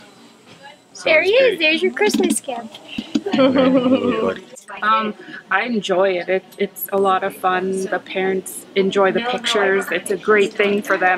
so there he is. There's your Christmas gift. um, I enjoy it. it. It's a lot of fun. The parents enjoy the pictures. It's a great thing for them,